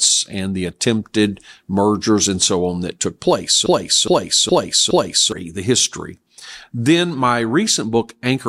and the attempted mergers and so on that took place. So the history. Then my recent book, Anchor